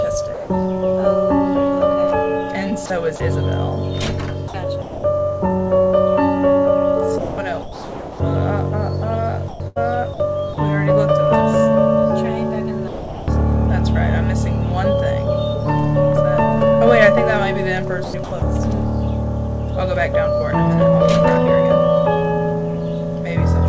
autistic. Oh, okay. And so is Isabel. Gotcha. back down for it in a minute. I'll come down here again. Maybe something